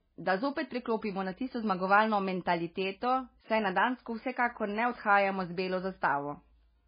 da zopet preklopimo na tisto zmagovalno mentaliteto, saj na Dansko vsekakor ne odhajamo z belo zastavo.